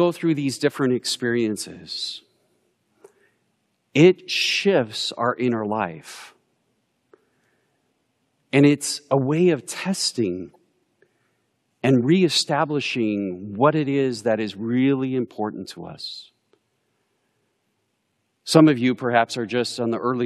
go through these different experiences, it shifts our inner life. And it's a way of testing and reestablishing what it is that is really important to us. Some of you perhaps are just on the early